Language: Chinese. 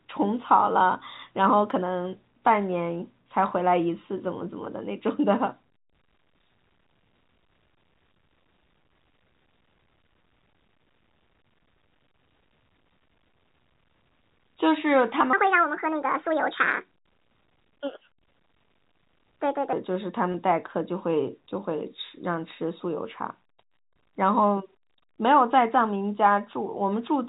虫草了，然后可能半年才回来一次，怎么怎么的那种的，就是他们会让我们喝那个酥油茶。对对对，就是他们待客就会就会吃让吃酥油茶，然后没有在藏民家住，我们住